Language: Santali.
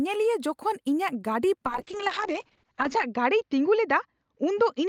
ᱧᱮᱧᱮᱞᱤᱭᱟᱹ ᱡᱚᱠᱷᱚᱱ ᱤᱧᱟᱹᱜ ᱜᱟᱹᱰᱤ ᱯᱟᱨᱠᱤᱝ ᱞᱟᱦᱟᱨᱮ ᱟᱡᱟᱜ ᱜᱟᱹᱰᱤᱭ ᱛᱤᱸᱜᱩ ᱞᱮᱫᱟ ᱩᱱᱫᱚ